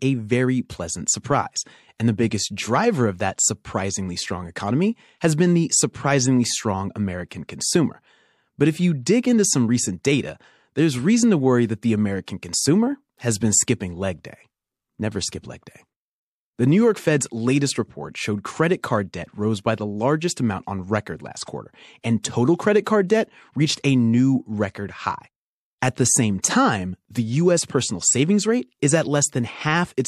a very pleasant surprise. And the biggest driver of that surprisingly strong economy has been the surprisingly strong American consumer. But if you dig into some recent data, there's reason to worry that the American consumer has been skipping leg day. Never skip leg day. The New York Fed's latest report showed credit card debt rose by the largest amount on record last quarter, and total credit card debt reached a new record high. At the same time, the US personal savings rate is at less than half its